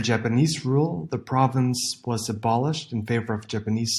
Japanese rule, the province was abolished in favour of Japanese-style